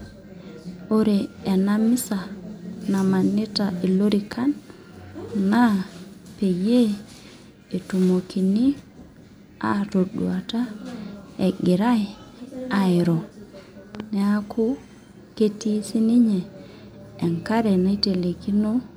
ore ena misa namanita ilorikan naa peeyie etumokini atoduata egirae airo, neeku ketii sininye enkare naitelekino